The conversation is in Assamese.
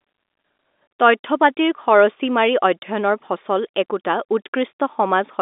তথ্য পাতিৰ খৰচি মাৰি অধ্যয়নৰ ফচল একোটা উৎকৃষ্ট সমাজ